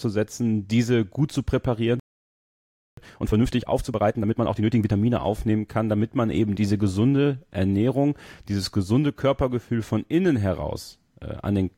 auseinanderzusetzen, diese gut zu präparieren und vernünftig aufzubereiten, damit man auch die nötigen Vitamine aufnehmen kann, damit man eben diese gesunde Ernährung, dieses gesunde Körpergefühl von innen heraus äh, an den